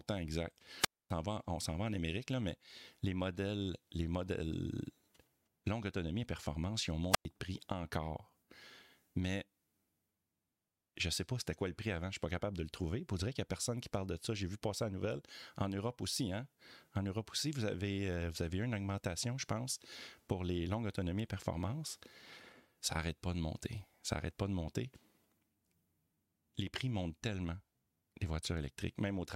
exact. s'en va, on s'en en Amérique, là, mais les modèles, les modèles longue autonomie et performance, ils ont monté de prix encore. Mais je ne sais pas c'était quoi le prix avant, je ne suis pas capable de le trouver. Il faudrait qu'il n'y a personne qui parle de ça. J'ai vu passer la nouvelle. En Europe aussi, hein? En Europe aussi, vous avez, euh, vous avez eu une augmentation, je pense, pour les longues autonomies et performances. Ça n'arrête pas de monter. Ça n'arrête pas de monter. Les prix montent tellement les voitures électriques, même au